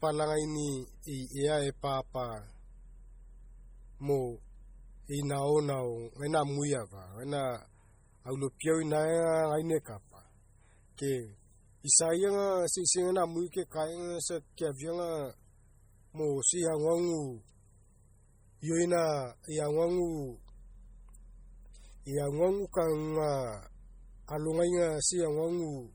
epalagaini'i ei ea epapa mo ei naonao mo gaina amui eafai gaina au aulopia agao inae aga gaina ekapa. Ke isai aga isa eisai gaina amui kekae aga isa keafia aga mo isa ei aguagu kaguga alogai aga isa ei aguagu